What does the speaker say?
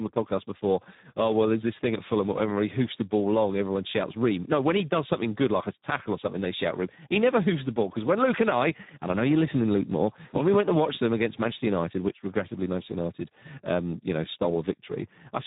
the podcast before, oh well, there's this thing at Fulham where he hoofs the ball long, everyone shouts Ream. No, when he does something good like a tackle or something, they shout Ream. He never hoofs the ball because when Luke and I, and I know you're listening, Luke Moore, when we went to watch them against Manchester United, which regrettably Manchester United, um, you know, stole the victory. I